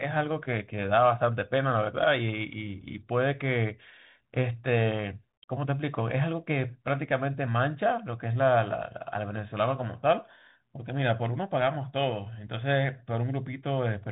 es algo que, que da bastante pena, la verdad, y, y- y puede que, este, ¿cómo te explico? Es algo que prácticamente mancha lo que es la, la, la- a la venezolana como tal, porque mira, por uno pagamos todos, entonces por un grupito de